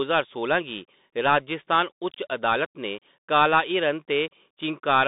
ज्हार सोलां गी राजस्थान उच्च अदालत ने काला हिरन ते चिंकारा